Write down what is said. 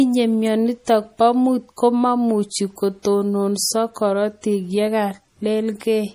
mionitok po muut komemuchii kotononsoo korotik yekalelgei.